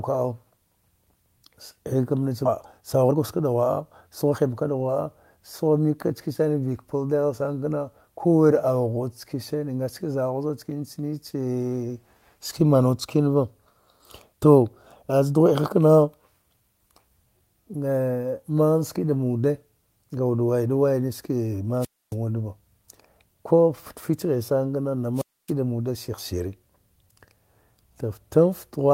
uwa uwa luwa sau hargwaza, da ghwa'a, saugha him be da ghwa'a, saugha mahaka nickene sana vka pla dihali sana kena, ka wire uwha nickene sana, a ski zadu zida cine nice ski mana wuda nickeneva. To za dughwedeha kena, a mna ski da ba wuda, a wuda wasda way nicke mna wuda va ko fte hine ghena sana kene na da wuda sihi sire to ote ghwa'a